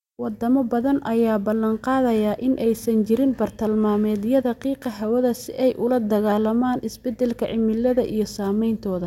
Wadamo badan ayaa ballan qaadaya in aysan jirin bartilmaameedyada qiiqa hawada si ay ula dagaallamaan isbeddelka cimilada iyo saameyntooda.